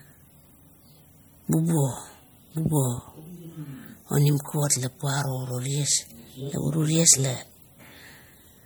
bubuo, bubuo oni kuot la buro uro ties. Uro ties la